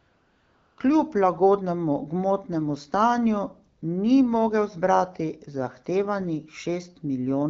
Kljub lagodnemu gmotnemu stanju ni mogel zbrati zahtevanih šest milijonov